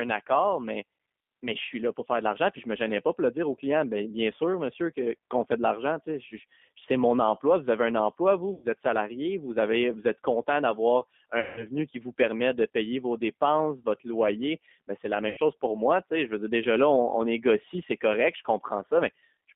un accord. Mais mais je suis là pour faire de l'argent, puis je ne me gênais pas pour le dire au client, bien, bien sûr, monsieur, qu'on fait de l'argent, c'est mon emploi, vous avez un emploi, vous, êtes salarié, vous, avez, vous êtes content d'avoir un revenu qui vous permet de payer vos dépenses, votre loyer, mais c'est la même chose pour moi, je veux dire, déjà là, on, négocie, c'est correct, je comprends ça, mais je ne